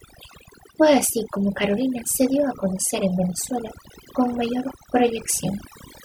Fue así como Carolina se dio a conocer en Venezuela con mayor proyección.